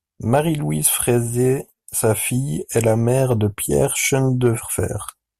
Marie-Louise Friesé, sa fille, est la mère de Pierre Schœndœrffer.